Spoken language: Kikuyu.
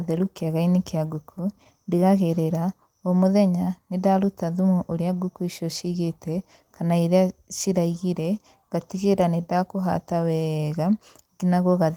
ũtheru kĩaga-inĩ kĩa ngũkũ, ndigagĩrĩra o mũthenya nĩndaruta thumu ũrĩa ngũkũ icio ciigĩte kana irĩa ciraigire ngatigĩrĩra nĩndakũhata weega nginya gũgathera